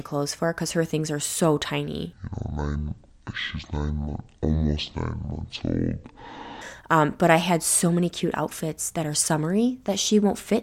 clothes for because her things are so tiny. You know, nine she's nine month, almost nine months old. Um, but I had so many cute outfits that are summery that she won't fit